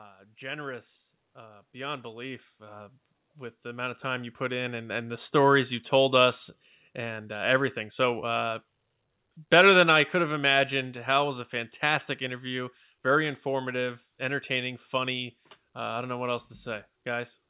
uh, generous uh, beyond belief uh, with the amount of time you put in and, and the stories you told us and uh, everything. So, uh, better than I could have imagined. Hal was a fantastic interview, very informative, entertaining, funny. Uh, I don't know what else to say, guys.